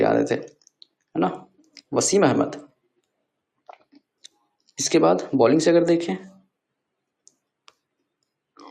आ रहे थे है ना वसीम अहमद इसके बाद बॉलिंग से अगर देखें